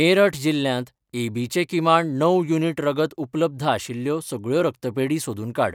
मेरठ जिल्ल्यांत A B चे किमान णव युनिट रगत उपलब्ध आशिल्ल्यो सगळ्यो रक्तपेढी सोदून काड.